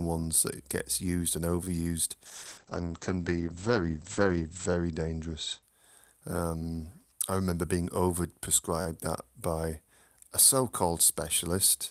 ones that gets used and overused and can be very, very, very dangerous. Um, I remember being over-prescribed that by a so-called specialist